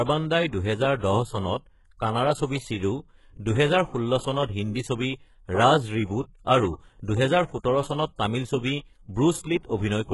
খাৰবাণ্ডাই ২০১০ চনত কানাড়া ছবি চিৰু, ২০১৬ চনত হিন্দী ছবি ৰাজ: ৰিবুট, আৰু ২০১৭ চনত তামিল ছবি ব্ৰুচ লীত অভিনয়